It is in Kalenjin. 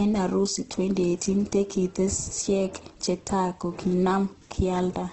en Urusi 2018:tiketishek chetai kokokinam kialda.